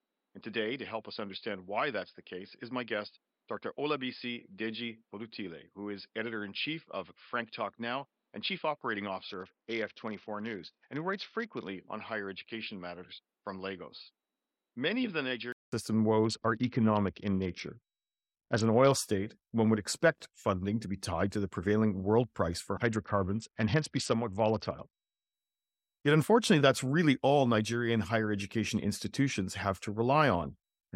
And today, to help us understand why that's the case, is my guest, Dr. Olabisi Deji Folutile, who is editor in chief of Frank Talk Now and chief operating officer of AF24 News, and who writes frequently on higher education matters from Lagos. Many of the Nigerian system woes are economic in nature. As an oil state, one would expect funding to be tied to the prevailing world price for hydrocarbons and hence be somewhat volatile. Yet, unfortunately, that's really all Nigerian higher education institutions have to rely on